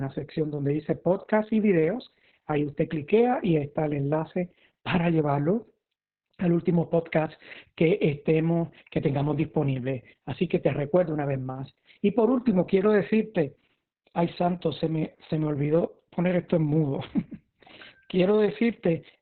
una sección donde dice podcast y videos. Ahí usted cliquea y está el enlace para llevarlo al último podcast que estemos, que tengamos disponible. Así que te recuerdo una vez más. Y por último, quiero decirte, ay santo, se me, se me olvidó poner esto en mudo. quiero decirte